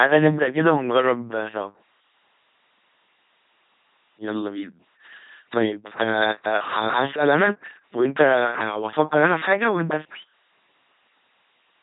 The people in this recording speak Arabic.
نبدأ كده ونجرب سوا يلا بينا طيب آه آه، هسأل أنا وأنت آه، وأفكر أنا في حاجة وأنت أسأل